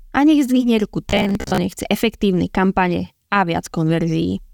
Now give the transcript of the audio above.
A nech zdvihne ruku ten, kto nechce efektívne kampane a viac konverzií.